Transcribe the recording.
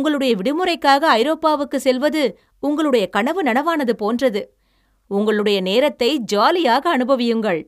உங்களுடைய விடுமுறைக்காக ஐரோப்பாவுக்கு செல்வது உங்களுடைய கனவு நனவானது போன்றது, உங்களுடைய நேரத்தை ஜாலியாக அனுபவியுங்கள்.